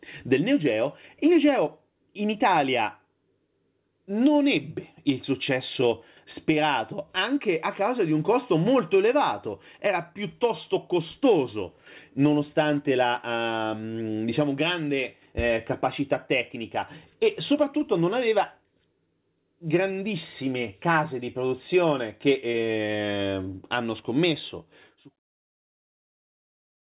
del Neo Geo, il Neo Geo in Italia non ebbe il successo sperato, anche a causa di un costo molto elevato, era piuttosto costoso, nonostante la um, diciamo grande eh, capacità tecnica e soprattutto non aveva grandissime case di produzione che eh, hanno scommesso su questa periferica, nonostante l'anno Geo